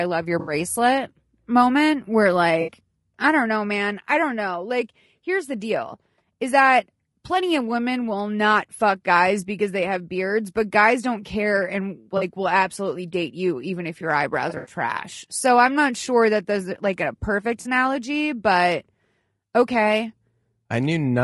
love your bracelet moment, where like, I don't know, man. I don't know. Like, here's the deal is that plenty of women will not fuck guys because they have beards, but guys don't care and like will absolutely date you even if your eyebrows are trash. So I'm not sure that there's like a perfect analogy, but okay. I knew